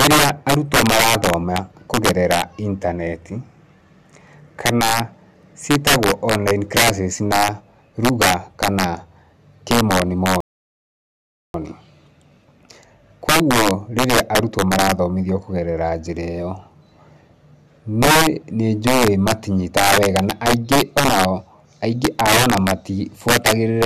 Rĩrĩa arutwo marathoma kũgerera intaneti, kana ciĩtagwo online classes na lugha kana kĩmonimoni. Kwoguo rĩrĩa arutwo marathomithio kũgerera njĩra ĩyo, niĩ nĩ njũĩ matinyitaga wega na ingĩ o nao, aingĩ ao o na matibuatagĩrĩra